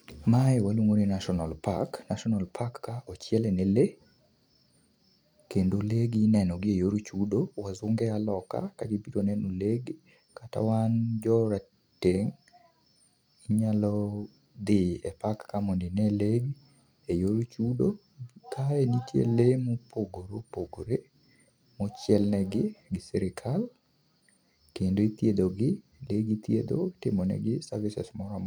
Mae waluongoni National Park, National Park ka ochiele ne lee, kendo lee gi inenogi e yor chudo, wazunge a loka ka gibiro neno lee gi, kata wan jorateng' inyalo dhi e park ka mondo ine lee, e yor chudo. Kae nitie lee ma opogore opogore, mochielnegi go sirkal, kendo ithiedhogi, lee gi ithiedho, itimonegi services moramora